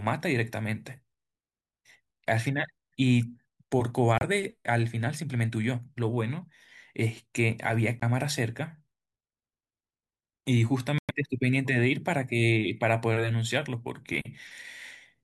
mata directamente. Al final, y por cobarde, al final simplemente huyó. Lo bueno es que había cámara cerca y justamente estoy pendiente de ir para que, para poder denunciarlo, porque